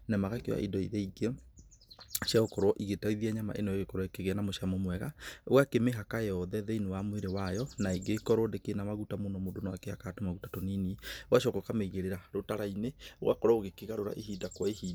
na magagĩkĩra indo irĩa ingĩ cia gũkorwo igĩteithia nyama ĩno ĩgĩkorwo ĩkĩgĩa na mũcamo mwega, ũgakĩmĩhaka yothe thĩiniĩ wa mwĩrĩ wayo, na ĩngĩgĩkorwo ndĩkĩrĩ na maguta mũno mũndũ no akĩhakaga tũmaguta tũnini, ũgacoka ũkamĩigĩrĩra rũtara-inĩ, ũgakorwo ũgĩkĩgarũra ihinda kwa ihinda